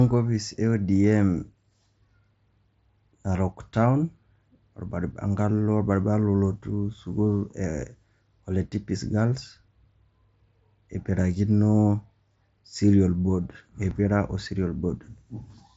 enkopis e ODM Narok Town enkalo orbaribara lolotu sukuul e Ole Tipis Girls ipirakino Serial Board, ipira o Serial Board.